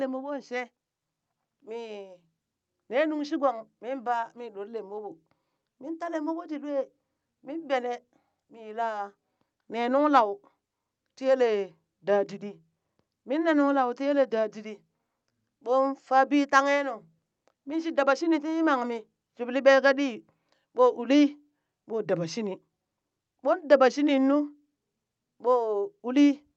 lem ɓoɓon shee, mi nee nuŋ shi gong mii ɓee mi ɗor lem ɓoɓo, min ta lem ɓoɓo tii lwe, min bene mii yila nee nun lau tii yele dadidii, mii nee nuŋ lwau tii yele dadidii, ɓon faa bi tanghen nu, min shi daba shini ti yimangmi, jubli ɓee ƙaa dii ɓoo uli ɓoo daba shini ɓoon daba shinin nuu, ɓoo uli